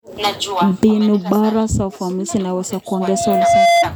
Mbinu bora za uvunaji zinaweza kuongeza uzalishaji.